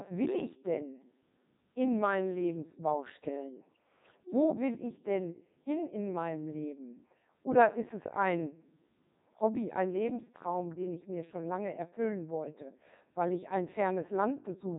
was will ich denn in meinen Lebensbaustellen? Wo will ich denn hin in meinem Leben? Oder ist es ein Hobby, ein Lebenstraum, den ich mir schon lange erfüllen wollte, weil ich ein fernes Land besuchen